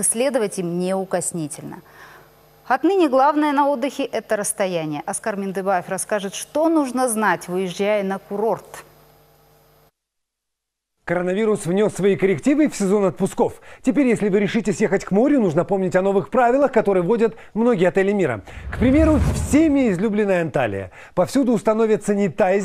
следовать им неукоснительно. Отныне главное на отдыхе – это расстояние. Оскар Миндыбаев расскажет, что нужно знать, выезжая на курорт. Коронавирус внес свои коррективы в сезон отпусков. Теперь, если вы решите съехать к морю, нужно помнить о новых правилах, которые вводят многие отели мира. К примеру, всеми излюбленная Анталия. Повсюду установят санитайзеры